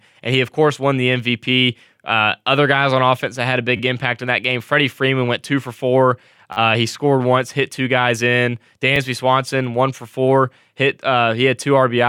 And he, of course, won the MVP. Uh, other guys on offense that had a big impact in that game. Freddie Freeman went two for four. Uh, he scored once, hit two guys in. Dansby Swanson, one for four hit. Uh, he had two